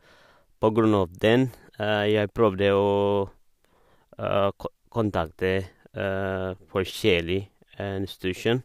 På grunn av den, jeg prøvde å å ko kontakte forskjellig institusjon.